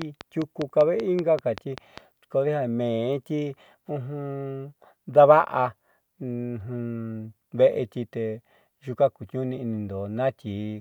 ka vee ingakati kodeja menti daava'a veeti yuuka kutniuuniinindo naati